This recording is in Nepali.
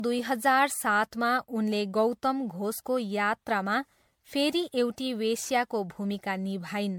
दुई हजार सातमा उनले गौतम घोषको यात्रामा फेरि एउटी वेश्याको भूमिका निभाइन्।